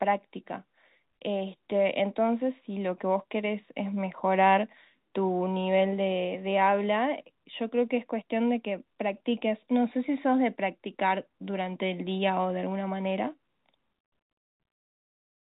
práctica. Este, entonces, si lo que vos querés es mejorar tu nivel de, de habla, yo creo que es cuestión de que practiques. No sé si sos de practicar durante el día o de alguna manera.